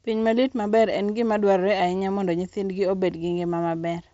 Piny maliet maber en gima dwarore ahinya mondo nyithindgi obed gi ngima maber.